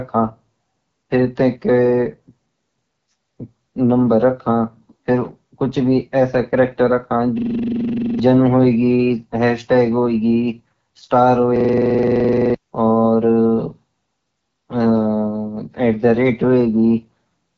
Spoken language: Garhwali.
रखा फिर तेक नंबर रखा फिर कुछ भी ऐसा करेक्टर रखा जान हुइगी